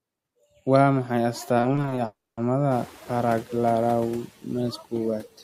Waa maxay astamaha iyo calaamadaha Paragangliomas kowad?